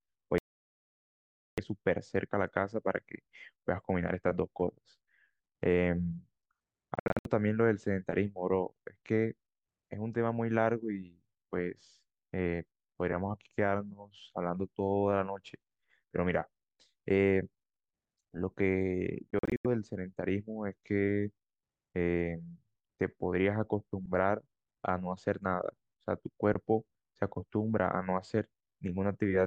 o súper cerca a la casa para que puedas combinar estas dos cosas. Em, hablando también lo del sedentarismo, bro, es que es un tema muy largo y pues eh, podríamos aquí quedarnos hablando toda la noche. Pero mira, eh, lo que yo digo del sedentarismo es que eh, te podrías acostumbrar a no hacer nada. O sea, tu cuerpo se acostumbra a no hacer ninguna actividad